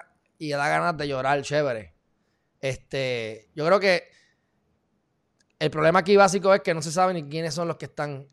y da ganas de llorar, chévere. Este, yo creo que el problema aquí básico es que no se sabe ni quiénes son los que están